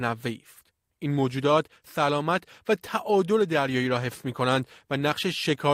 متنوعی است. این موجودات سلامت و تعادل دریایی را حفظ می کنند و نقش شکارچی